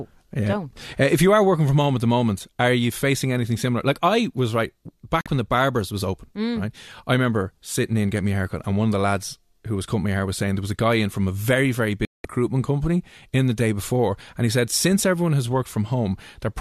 Yeah. Don't. Uh, if you are working from home at the moment, are you facing anything similar? Like I was right back when the barbers was open. Mm. Right, I remember sitting in, getting my haircut, and one of the lads who was company here was saying there was a guy in from a very very big recruitment company in the day before, and he said since everyone has worked from home, their